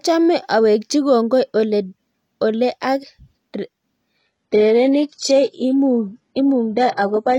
Achamei awekchi kongoi Ole ak drerenik che imungdai akobo